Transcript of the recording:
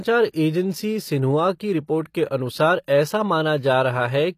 agency Xinhua की report के अनुसार ऐसा माना जा रहा है